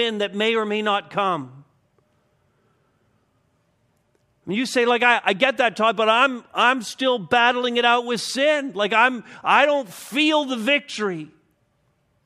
win that may or may not come. you say, like, I, I get that, Todd, but I'm I'm still battling it out with sin. Like I'm I don't feel the victory.